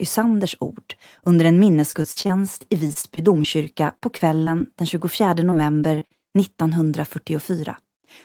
Ysanders ord under en minnesgudstjänst i Visby domkyrka på kvällen den 24 november 1944